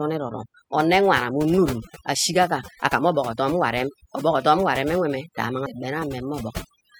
ero-rome. ene-wana mmeh onurum asigaga agama obuck odum wor arem, orduck odum wor areme ye mmeh amang aseh ebene ayo meme gee orbuck,